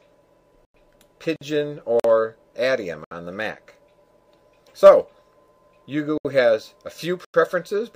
Pidgin or Adium on the Mac. So Yuuguu has a few preferences,